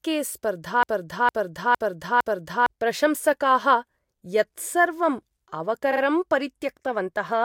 स्पर्धायाः प्रशंसकाः यत् सर्वम् अवकरं परित्यक्तवन्तः,